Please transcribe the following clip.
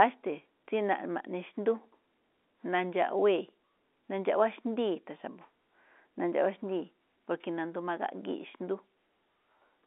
mbáxte̱ tsí ma̱ꞌne xndú, nandxaꞌwee̱ nandxaꞌwá xndíi̱ ithán xa̱bo̱, nandxaꞌwá xndíi̱ porke nandoo̱ máꞌ gaꞌgíi̱ xndú.